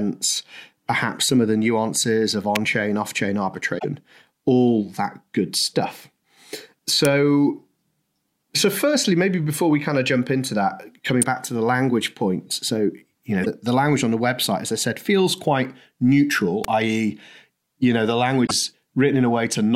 sense perhaps some of the nuances of on-chain off-chain arbitration all that good stuff. So, so firstly, maybe before we kind of jump into that, coming back to the language point. So, you know, the, the language on the website, as I said, feels quite neutral, i.e., you know, the language is written in a way to